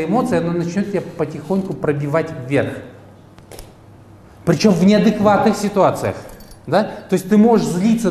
эмоций, оно начнет тебя потихоньку пробивать вверх. Причем в неадекватных ситуациях. Да? То есть ты можешь злиться